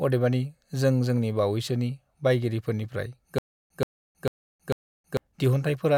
अदेबानि, जों जोंनि बावैसोनि बायगिरिफोरनिफ्राय दिहुनथायफोरा